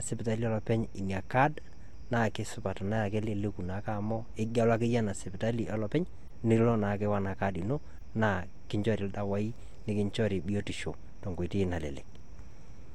sipitali olopeny naa keleleku naake amu kelo ake ina sipitali olopeny naake wenacard ino nikinjori ildawai nikinjori biotisho tenkoitoi nalelek